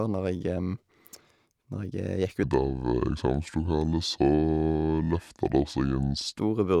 når jeg når jeg gikk ut av eksamenslokalet, så løfta der seg en stor